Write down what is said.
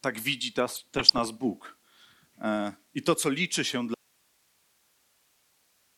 tak widzi też nas Bóg. I to, co liczy się dla